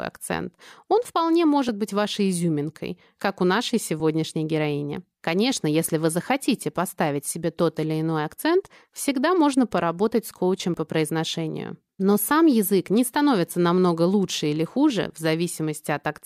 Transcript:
акцент. Он вполне может быть вашей изюминкой, как у нашей сегодняшней героини. Конечно, если вы захотите поставить себе тот или иной акцент, всегда можно поработать с коучем по произношению. Но сам язык не становится намного лучше или хуже в зависимости от